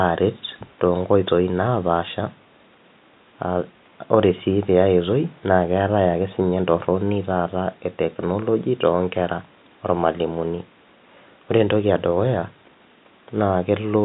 aret tonkoitoi napaasha uh ore sii tiae oitoi naa keetae ake entorroni taata e technology tonkera ormalimuni ore entoki edukuya naa kelo